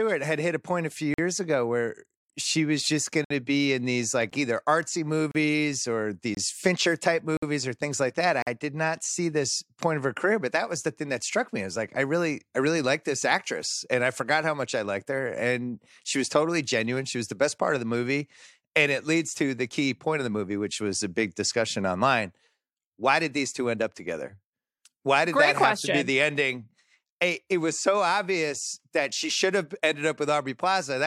Stewart had hit a point a few years ago where she was just going to be in these like either artsy movies or these Fincher type movies or things like that. I did not see this point of her career, but that was the thing that struck me. I was like, I really, I really like this actress, and I forgot how much I liked her. And she was totally genuine. She was the best part of the movie, and it leads to the key point of the movie, which was a big discussion online. Why did these two end up together? Why did Great that question. have to be the ending? it, it, was so obvious that she should have ended up with Aubrey Plaza.